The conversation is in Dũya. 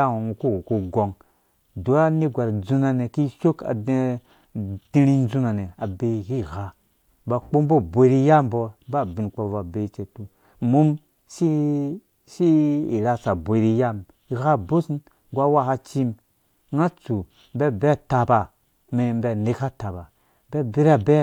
iyango ungo uku uwu kukugɔng duk anegwar ndzunga nɛ kishook adɛɛ itiri indzung ha nɛ abɛɛ ighigha aba akpombo uboi ri iyambo ba ubin kpɔ umbɔ abvui abee cɛ ikɛi umum si si irasa uboi ri iyam igha ubosum nggu aweka cim unga atsu umbi abi ataba. unbi aneka aaba umbi abirabe